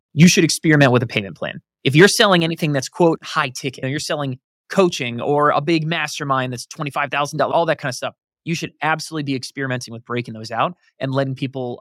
you should experiment with a payment plan. If you're selling anything that's quote high ticket, you're selling coaching or a big mastermind that's $25,000, all that kind of stuff. You should absolutely be experimenting with breaking those out and letting people